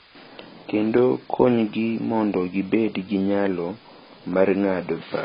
Kendo konygi mondo gibed gi nyalo mar ng’ado paro.